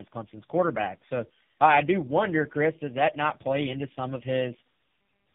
as Clemson's quarterback. So I do wonder, Chris, does that not play into some of his